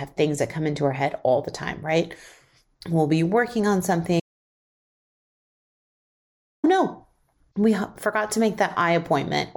have things that come into our head all the time, right? we'll be working on something, no, we forgot to make that eye appointment,